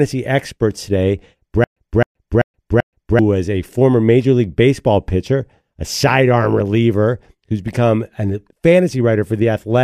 experts today. Brad who was a former Major League Baseball pitcher, a sidearm reliever, who's become a fantasy writer for The Athletic,